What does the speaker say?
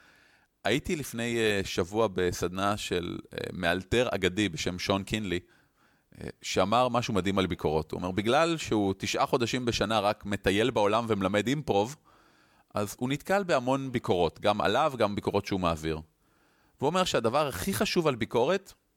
הייתי לפני אה, שבוע בסדנה של אה, מאלתר אגדי בשם שון קינלי, שאמר משהו מדהים על ביקורות. הוא אומר, בגלל שהוא תשעה חודשים בשנה רק מטייל בעולם ומלמד אימפרוב, אז הוא נתקל בהמון ביקורות, גם עליו, גם ביקורות שהוא מעביר. והוא אומר שהדבר הכי חשוב על ביקורת,